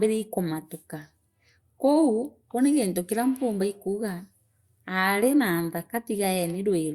ii kumutuka kwou uni gintu kiria mpumba iikuuga aari na nthaka tigaeni rwino